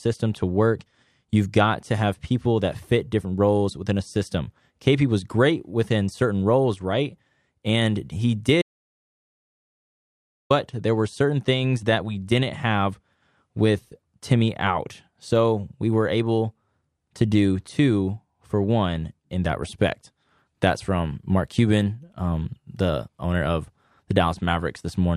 system to work, you've got to have people that fit different roles within a system. KP was great within certain roles, right? And he did but there were certain things that we didn't have with Timmy out. So we were able to do two for one in that respect. That's from Mark Cuban, um, the owner of the Dallas Mavericks, this morning